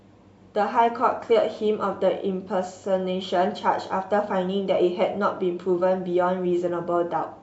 the High Court cleared him of the impersonation charge after finding that it had not been proven beyond reasonable doubt